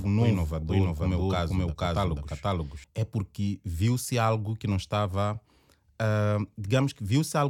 novo ou inovador, como é o caso da Catálogos, é porque viu-se algo que não estava, uh, digamos que viu-se algo